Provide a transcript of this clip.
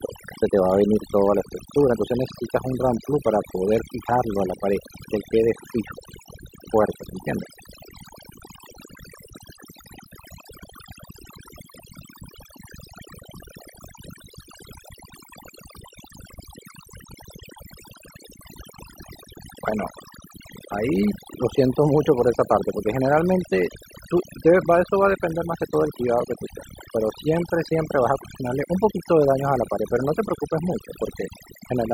catastróficas, se te va a venir toda la estructura, entonces necesitas un ramplú para poder fijarlo a la pared, que él quede fijo, fuerte, ¿me entiendes? Bueno, Ahí lo siento mucho por esa parte, porque generalmente tú, debe- va, eso va a depender más que todo del cuidado que tú tengas, pero siempre, siempre vas a ocasionarle un poquito de daños a la pared, pero no te preocupes mucho, porque